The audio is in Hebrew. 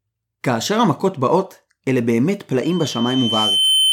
כאשר המכות באות, אלה באמת פלאים בשמיים ובארץ.